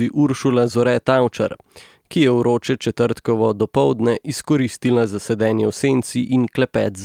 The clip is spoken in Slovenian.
Uršula Zore Tavčar, ki je vroče četrtkovo dopoldne izkoristila za sedenje v senci in klepet